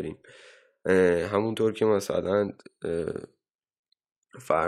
همونطور که مثلا